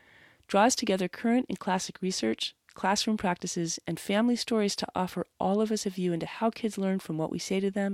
draws together current and classic research, classroom practices, and family stories to offer all of us a view into how kids learn from what we say to them